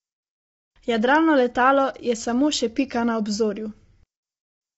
Jadralno letalo je samo še pika na obzorju.